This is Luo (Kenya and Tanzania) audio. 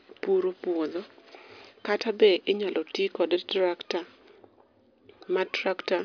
puro puodho. Kata be ,inyalo ti kod tractor, ma tractor,